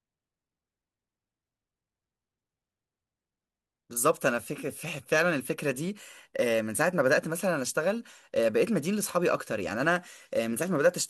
بالظبط انا فكر ف- فعلا الفكره دي آه، من ساعه ما بدات مثلا اشتغل آه، بقيت مدين لاصحابي اكتر يعني انا آه، من ساعه ما بدات